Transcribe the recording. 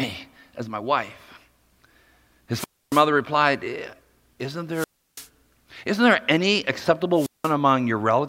me as my wife. His mother replied, isn't isn't there any acceptable among your relatives